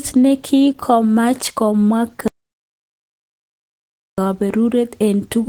nekikoemech kemwoe kobure ngo' tutik